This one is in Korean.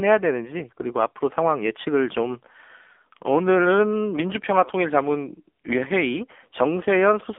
되는지 그리고 앞으로 상황 예측을 좀 오늘은 민주평화통일자문회의 정세현 수석